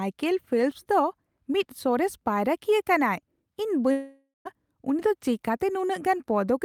Michael Phelps ᱫᱚ ᱢᱤᱫ ᱥᱚᱨᱮᱥ ᱯᱟᱭᱨᱟᱠᱤᱭᱟᱹ ᱠᱟᱱᱟᱭ ᱾ ᱤᱧ ᱵᱟᱹᱧ ᱩᱱᱤ ᱫᱚ ᱪᱮᱠᱟᱛᱮ ᱱᱩᱱᱟᱹᱜ ᱜᱟᱱ ᱯᱚᱫᱚᱠᱼᱮ